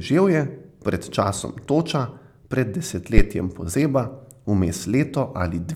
deževje, pred časom toča, pred desetletjem pozeba, vmes leto ali